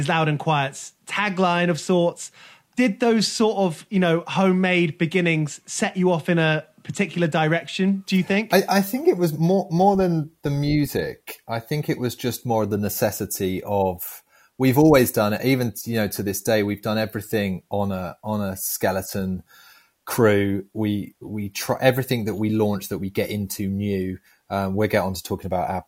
is Loud and Quiet's tagline of sorts. Did those sort of, you know, homemade beginnings set you off in a particular direction? Do you think? I, I think it was more more than the music. I think it was just more the necessity of we've always done it even you know to this day we've done everything on a on a skeleton crew we we try everything that we launch that we get into new um, we'll get on to talking about our